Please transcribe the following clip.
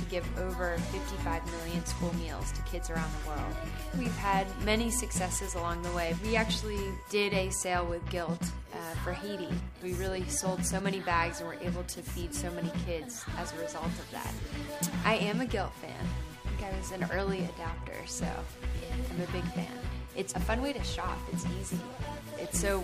give over 55 million school meals to kids around the world. We've had many successes along the way. We actually did a sale with Gilt uh, for Haiti. We really sold so many bags and were able to feed so many kids as a result of that. I am a Gilt fan. I think I was an early adopter, so I'm a big fan. It's a fun way to shop. It's easy. It's so